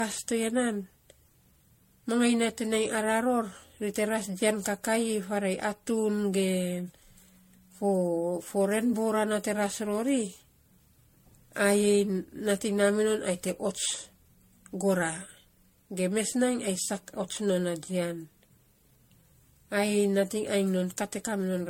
kas to ya nan mangai nating nainy ara ror ri te nainy ras jian kakaii farei atun gen fo renbow rana te ras rori ai nating na minon ai te ots gura, ge mes nainy ai sak ots non a jian. Ai te nating ainy non ka te kaminon